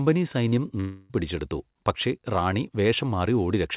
Company സൈന്യം പിടിച്ചെടുത്തു, പക്ഷേ റാണി വേഷം മാറി ഓടിരക്ഷപെട്ടു.